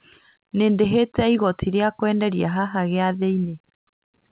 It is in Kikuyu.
Ni ndĩhĩte igoti ria kwenderĩa haha gĩathi-inĩ